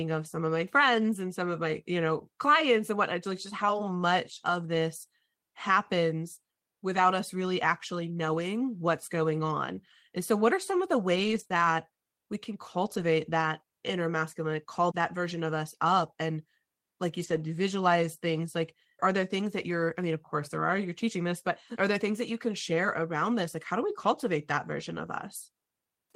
of some of my friends and some of my you know clients and whatnot like just how much of this happens without us really actually knowing what's going on and so what are some of the ways that we can cultivate that inner masculine, call that version of us up and like you said, visualize things. Like, are there things that you're, I mean, of course there are, you're teaching this, but are there things that you can share around this? Like, how do we cultivate that version of us?